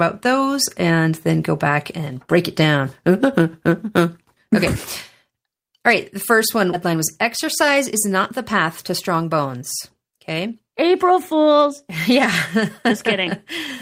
about those and then go back and break it down. okay. All right, the first one headline was exercise is not the path to strong bones. Okay? April fools. yeah. Just kidding.